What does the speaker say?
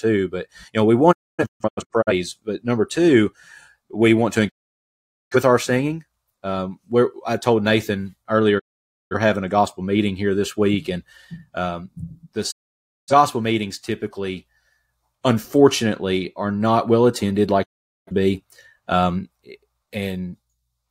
too. But you know, we want it first and foremost to praise, but number two, we want to with our singing. Um, we're, I told Nathan earlier, having a gospel meeting here this week, and um, this gospel meetings typically, unfortunately, are not well attended like be, um, and